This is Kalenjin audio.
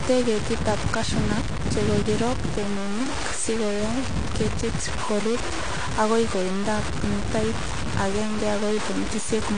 ketitab cashew nut chekakirob temenik sikoyai ketik korut agoi koindab mitait akenke akoi pointisiek